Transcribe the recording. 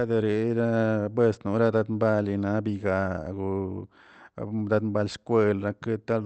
Yaderira estnora dimbali na bigaa dambal shkwel nak talon